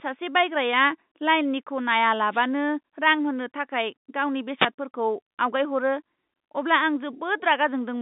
सासे बायग्राया लाइननिखौ नायालाबानो रां होनो थाखाय गावनि बेसादफोरखौ आवगायहरो, अब्ला आं जोबोद रागा जोंदोंमोन।